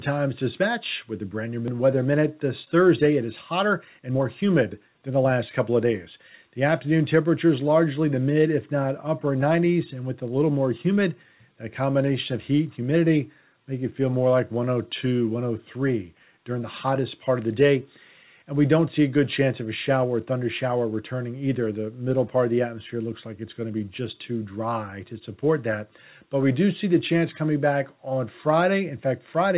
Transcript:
Times Dispatch with the Brandermill Weather Minute. This Thursday, it is hotter and more humid than the last couple of days. The afternoon temperatures largely the mid, if not upper 90s, and with a little more humid, that combination of heat, humidity, make it feel more like 102, 103 during the hottest part of the day. And we don't see a good chance of a shower or thunder shower returning either. The middle part of the atmosphere looks like it's going to be just too dry to support that. But we do see the chance coming back on Friday. In fact, Friday